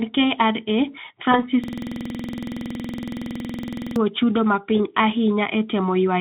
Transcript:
KRA, Francis chiwo chudo ma piny ahinya e temo ywayo